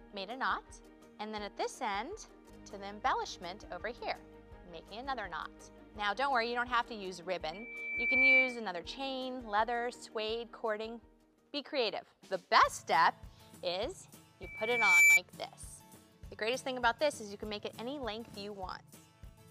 made a knot, and then at this end, to the embellishment over here, making another knot. Now don't worry, you don't have to use ribbon. You can use another chain, leather, suede, cording. Be creative. The best step is you put it on like this. The greatest thing about this is you can make it any length you want.